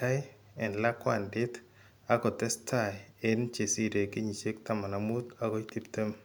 en lakwantit ak kotestay en chesire kenyisiek 15 agoi 20.